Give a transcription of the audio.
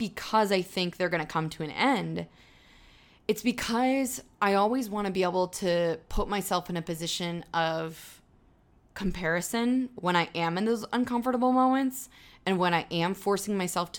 because I think they're going to come to an end. It's because I always want to be able to put myself in a position of comparison when I am in those uncomfortable moments and when I am forcing myself to